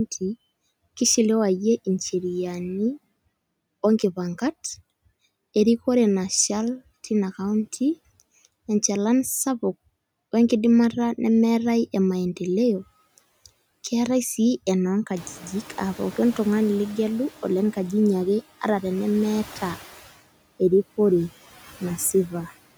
county kishiliwaie ncheriani onkipangat erikore nashal tina county enchalan sapuk o enkidimata nemeetai e maendeleo keetai sii enoonkajijik aa pookin tung'ani ligelu ole nkajinyi ake ata tenemeeta erikore nasipa.